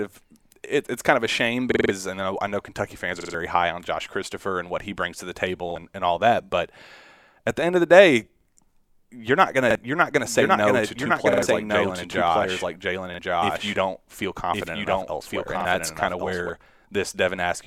of it, it's kind of a shame because and I know Kentucky fans are very high on Josh Christopher and what he brings to the table and, and all that, but at the end of the day, you're not gonna you're not gonna say no to two players like Jalen and Josh if you don't feel confident enough elsewhere, and that's kind of where this Devin Askew